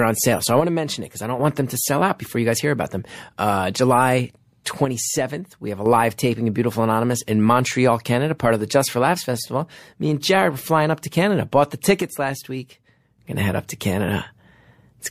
are on sale. So I want to mention it because I don't want them to sell out before you guys hear about them. Uh, July 27th, we have a live taping of Beautiful Anonymous in Montreal, Canada, part of the Just for Laughs Festival. Me and Jared were flying up to Canada. Bought the tickets last week. Gonna head up to Canada. It's